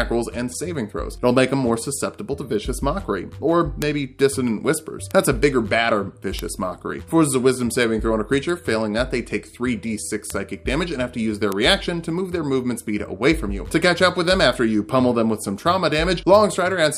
rolls and saving throws. It'll make them more susceptible to vicious mockery, or maybe dissonant whispers. That's a bigger, badder vicious mockery. Forces the wisdom saving throw on a creature, failing that they take 3d6 psychic damage and have to use their reaction to move their movement speed away from you. To catch up with them after you pummel them with some trauma damage, Longstrider adds